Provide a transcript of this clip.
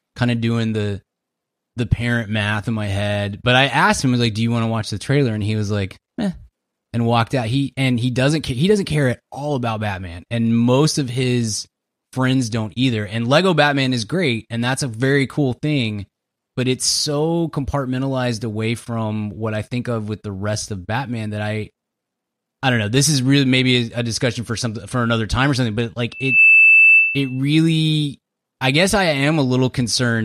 kind of doing the the parent math in my head. But I asked him, I was like, "Do you want to watch the trailer?" And he was like, "Eh," and walked out. He and he doesn't he doesn't care at all about Batman, and most of his friends don't either. And Lego Batman is great, and that's a very cool thing but it's so compartmentalized away from what I think of with the rest of Batman that I I don't know. This is really maybe a, discussion for something for another time or something, but like it it really I guess I am a little concerned